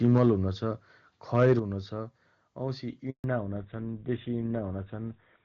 सिमल हुनोछ । खैर हुनो छ । वाँउछि इण्न्ना छन्, देशी इण्न्ना हुना छन् ।